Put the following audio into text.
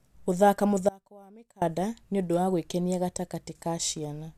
Gũthaka mũthako mĩkanda nĩ ũndũ wa gwĩkenia gatagatĩ ka ciana.